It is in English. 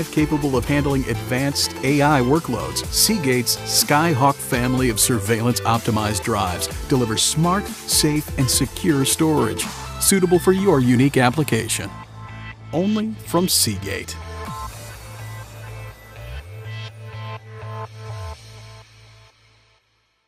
capable of handling advanced AI workloads, Seagate's Skyhawk family of surveillance optimized drives delivers smart, safe, and secure storage suitable for your unique application. Only from Seagate.